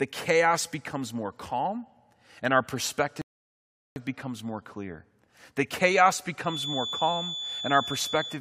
the chaos becomes more calm and our perspective becomes more clear. The chaos becomes more calm and our perspective